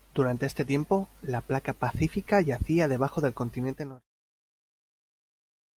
Durante este tiempo, la placa pacífica yacía debajo del continente norteamericano.